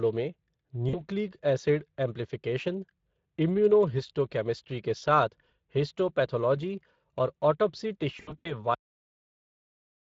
में, nucleic acid amplification, immunohistochemistry के साथ हिस्टोपैथोलॉजी और ऑटोप्सी टिश्यू के भी